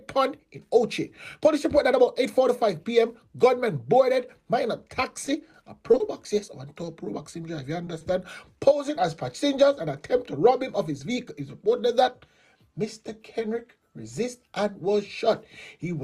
Pond in Ochi. Police report that about 8.45 p.m., gunmen boarded Minot taxi, a Probox, yes, a top Probox, if you understand, posing as passengers and attempt to rob him of his vehicle. It's reported that Mr. Kenrick resist and was shot. He